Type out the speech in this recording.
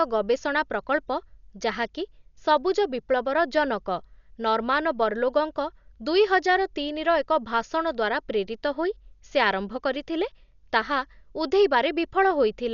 ଗବେଷଣା ପ୍ରକଳ୍ପ, ଯାହାକି ସବୁଜ ବିପ୍ଳବର ଜନକ, ନର୍ମାନ ବର୍ଲୋଗଙ୍କ ଦୁଇହଜାର ତିନିର ଏକ ଭାଷଣ ଦ୍ଵାରା ପ୍ରେରିତ ହୋଇ, ସେ ଆରମ୍ଭ କରିଥିଲେ, ତାହା ଉଧେଇବାରେ ବିଫଳ ହୋଇଥିଲା